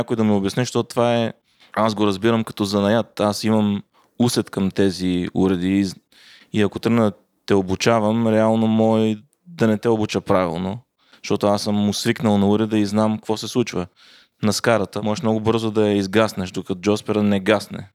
някой да ме обясни, защото това е... Аз го разбирам като занаят. Аз имам усет към тези уреди и ако тръгна да те обучавам, реално мой да не те обуча правилно, защото аз съм му свикнал на уреда и знам какво се случва. На скарата можеш много бързо да я изгаснеш, докато Джоспера не гасне.